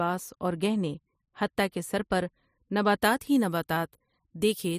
لباس اور گہنے حتیٰ کہ سر پر نباتات ہی نباتات دیکھے